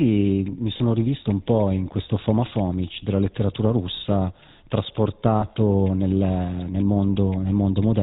quindi mi sono rivisto un po' in questo Foma Fomic della letteratura russa, trasportato nel, nel, mondo, nel mondo,